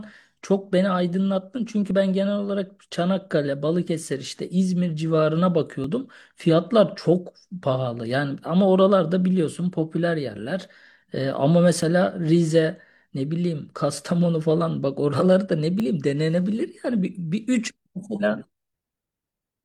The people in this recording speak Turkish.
çok beni aydınlattın. Çünkü ben genel olarak Çanakkale, Balıkesir, işte İzmir civarına bakıyordum. Fiyatlar çok pahalı. Yani ama oralarda biliyorsun popüler yerler. Ee, ama mesela Rize, ne bileyim Kastamonu falan bak oralarda ne bileyim denenebilir yani bir, bir üç